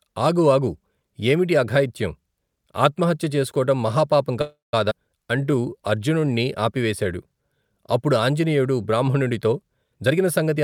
ఆగు ఆగు ఏమిటి అఘాయిత్యం ఆత్మహత్య చేసుకోవటం మహా పాపం కాదా అంటూ అర్జునుణ్ణి ఆపివేశాడు అప్పుడు ఆంజనేయుడు బ్రాహ్మణుడితో జరిగిన సంగతి